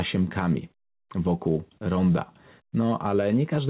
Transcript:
tasiemkami wokół ronda. No ale nie każdemu